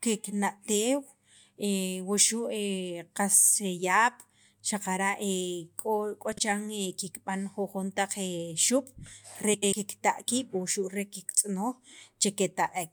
kikna' teew wuxu' qas e yaab' xaqara' k'o k'o chiran kikb'an jujon taq xuub' re kikta' kiib' o xa' kikta' kiib' o xa' kiktz'onoj che keta'ek.